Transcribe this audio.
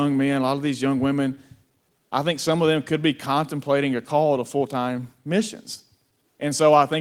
young men, a lot of these young women, I think some of them could be contemplating a call to full time missions. And so, I think